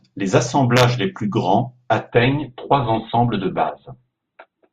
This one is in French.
les assemblages les plus grands atteignent trois ensembles de base.